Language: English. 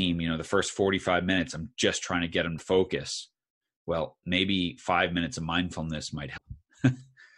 team you know the first 45 minutes i'm just trying to get them focus well maybe five minutes of mindfulness might